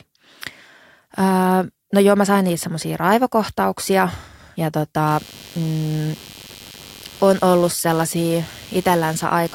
Öö, no joo, mä sain niissä semmoisia raivokohtauksia ja tota, mm, on ollut sellaisia itsellänsä aika